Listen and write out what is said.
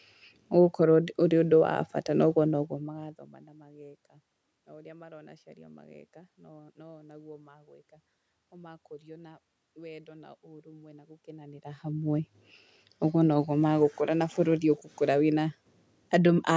ũgũkorwo ũrĩ ũndũ wa bata na ũguo noguo magathoma na mageka na ũrĩa marona aciari ao mareka nao noguo magwĩka, o makũrio na wendo na ũrũmwe na gũkenanĩra hamwe, ũguo noguo magũkũra na bũrũri ũgũkũra wĩ na andũ a